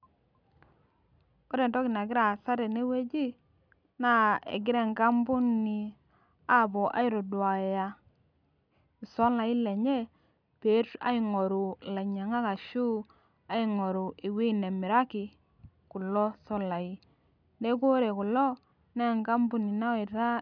Ore entoki nagira aasa tenewueji, naa egira enkampuni apuo aitoduaya isolai lenye, aing'oru ilainyang'ak ashu aing'oru ewoi nemiraki, kulo solai. Neeku ore kulo, nenkampuni nawaita